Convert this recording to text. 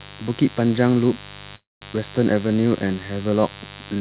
Bukit Panjang Loop Western Avenue and Havelock